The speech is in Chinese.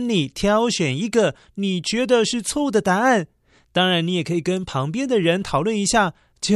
你挑选一个你觉得是错误的答案。当然，你也可以跟旁边的人讨论一下，究